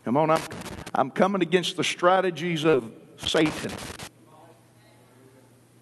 Come on, I'm, I'm coming against the strategies of Satan.